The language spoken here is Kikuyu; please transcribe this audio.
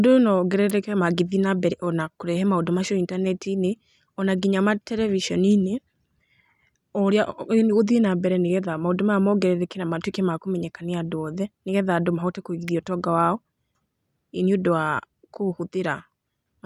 ũndũ ũyũ no wongerereke mangĩthiĩ na mbere ona kũrehe maũndũ macio intaneti~inĩ ona nginya ma tereviceni~inĩ ũthie na mbere nĩ getha maũndũ maya mongerereke na matũĩke makũmenyeke nĩ andũ othe nĩ getha andũ mahote kũigithia ũtonga wao nĩũndũ wa kũũhũthĩra